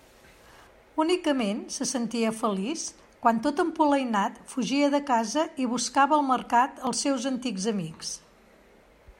Únicament se sentia feliç quan, tot empolainat, fugia de casa i buscava al Mercat els seus antics amics.